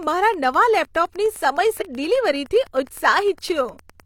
મારા નવા લેપટોપની સમયસર ડિલિવરીથી ઉત્સાહિત છું.